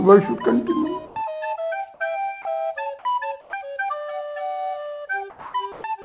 work should continue.